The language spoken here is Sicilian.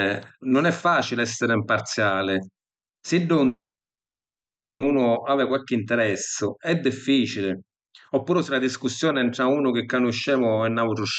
nun è facili esseri imparziali. Siddu unu havi qualchi interessu è difficili, oppuru si’ la discussioni è ntra unu chi canuscemu e n’autru